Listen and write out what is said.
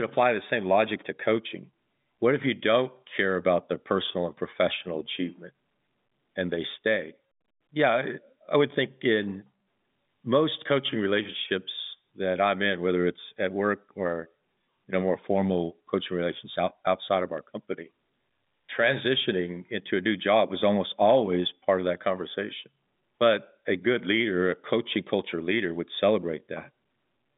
apply the same logic to coaching. What if you don't care about their personal and professional achievement and they stay? Yeah, I would think in most coaching relationships that I'm in, whether it's at work or you know more formal coaching relations out, outside of our company, transitioning into a new job was almost always part of that conversation. But a good leader, a coaching culture leader, would celebrate that.